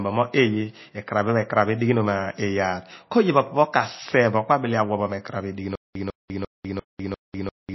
ghan bo mo eiye ekaraph ekaraap edighi noom iyaar koye pho opo pho kaseph bo kua wooghi uum ekara edighi noom